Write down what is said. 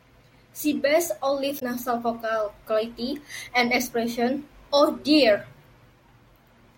She based Olive's nasal vocal quality and expression, Oh, dear!